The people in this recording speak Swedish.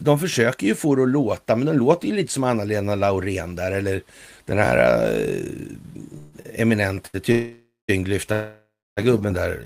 de försöker ju få det att låta, men de låter ju lite som Anna-Lena Laurén där, eller den här äh, eminente tyngdlyftargubben där